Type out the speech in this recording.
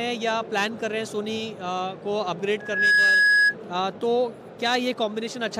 हैं या प्लान कर रहे हैं सोनी को अपग्रेड करने पर आ, तो क्या ये कॉम्बिनेशन अच्छा